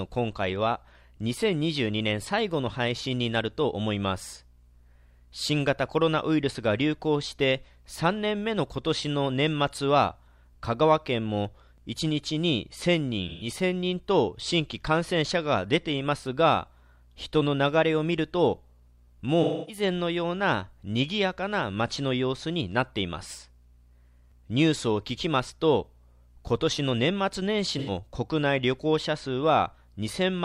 の今回は2022年最後の配信になると思います新型コロナウイルスが流行して3年目の今年の年末は香川県も1日に1000人2000人と新規感染者が出ていますが人の流れを見るとも前のような賑やかな街の様子になっていますニュースを聞きますと今年の年末年始の国内旅行者数は2000